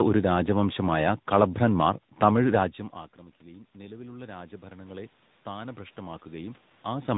ഒരു രാജവംശമായ കളഭ്രന്മാർ തമിഴ് രാജ്യം ആക്രമിക്കുകയും നിലവിലുള്ള രാജഭരണങ്ങളെ സ്ഥാനഭ്രഷ്ടമാക്കുകയും ആ